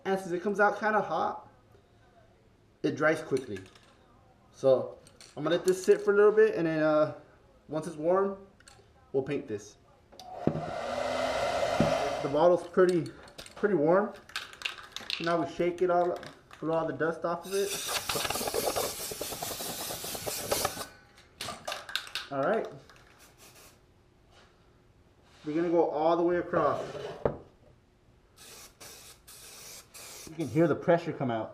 And since it comes out kind of hot, it dries quickly. So I'm gonna let this sit for a little bit and then uh, once it's warm, we'll paint this. The bottle's pretty pretty warm. Now we shake it all, blow all the dust off of it. All right. We're going to go all the way across. You can hear the pressure come out.